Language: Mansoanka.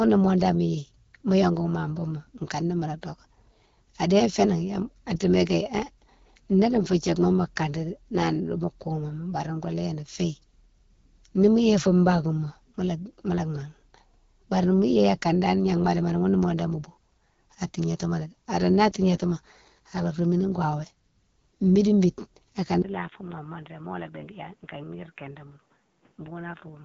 mounné mo dane mo yéye mo yongou ma bougma kané mola doké, adé fénan adini ki ha nélé fé djikmo mo kandi néyan dimo koumoma bari go léni fi, ni mo yéye fou bankima mola maghé bari mo yéye akane dane gnama dimo ni mounné mo dane mo bou, atignatimo lé, handou na tignatimo ala rémini gouwawé, midi mide akane la fé momo ring mola la di ya ka nire kindé ma bougane rome